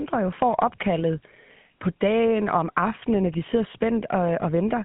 andre jo får opkaldet på dagen og om aftenen, når de sidder spændt og, og venter,